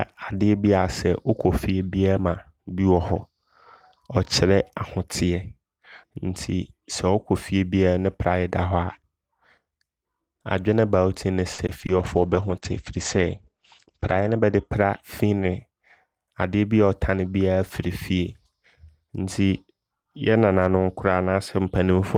yɛbadeɛ bia sɛ wokɔ fie biaa mu a bi wɔ hɔ. Ɔkyerɛ ahoteɛ. Nti sɛ wokɔ fie biaa mu ne prayɛ da hɔ a, adwene a ɛba wotim ne sɛ fie hɔfoɔ bɛ ho te. Firi sɛ prayɛ ne bɛde pra fi ne adeɛ biaa ɔɔtane biara firi fie. Nti yɛ nananom koraa anaasɛ mpanimfoɔ